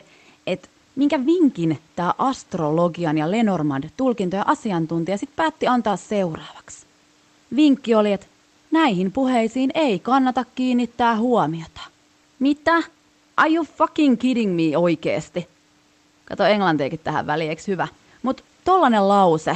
että minkä vinkin tämä astrologian ja Lenormand tulkintoja asiantuntija sitten päätti antaa seuraavaksi. Vinkki oli, että näihin puheisiin ei kannata kiinnittää huomiota. Mitä? Are you fucking kidding me oikeesti? Kato englantiakin tähän väliin, eikö hyvä? Mut tollanen lause,